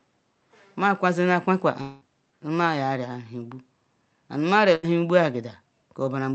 ma kwa ze akwa ka nu ma ya-ria ehi ighugby and ma ria-la ehi-igbugbu ya agada, ke obara